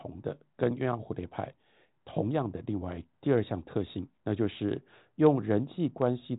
同的跟鸳鸯蝴蝶派同样的另外第二项特性，那就是用人际关系